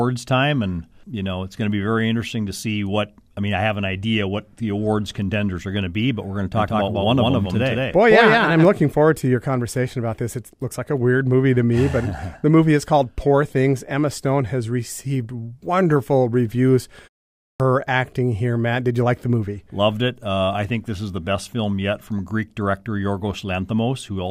time, and you know it's going to be very interesting to see what I mean, I have an idea what the awards contenders are going to be, but we're going to talk about one of them today. Boy, yeah, and I'm looking forward to your conversation about this. It looks like a weird movie to me, but the movie is called Poor Things. Emma Stone has received wonderful reviews her acting here, Matt. Did you like the movie? Loved it. Uh, I think this is the best film yet from Greek director Yorgos Lanthimos, who